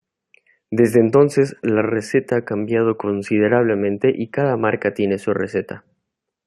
Desde entonces la receta ha cambiado considerablemente y cada marca tiene su receta.